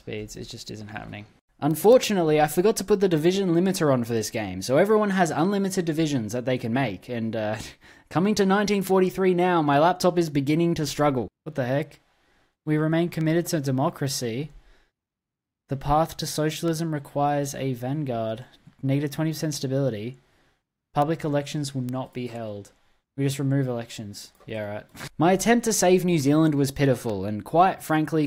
speeds. It just isn't happening. Unfortunately, I forgot to put the division limiter on for this game, so everyone has unlimited divisions that they can make, and uh, coming to 1943 now, my laptop is beginning to struggle. What the heck? We remain committed to democracy. The path to socialism requires a vanguard. Negative 20% stability. Public elections will not be held. We just remove elections. Yeah, right. My attempt to save New Zealand was pitiful and, quite frankly,